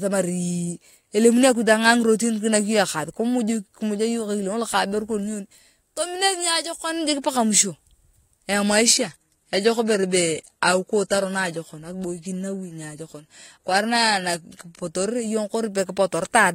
atamar iii itee ilemuni akuj tangaa ngirotin tomino eeth jik niajokom paka mwisho emaisha ejok ibere be akiwutaro naajokom akiboikin nawi niajokon akwaar nakipoterere iyong kori pe kipotoretae